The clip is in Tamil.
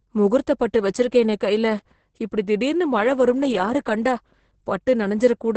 முகூர்த்தப் பட்டு வச்சுருக்கேனே கைல, இப்படி திடீர்னு மழ வரும்னு யாரு கண்டா? பட்டு நனஞ்சுரக்